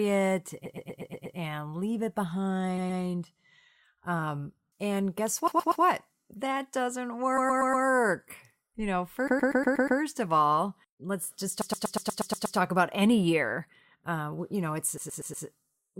it and leave it behind. Um, and guess what? That doesn't work. You know, first of all, let's just talk about any year. Uh, you know, it's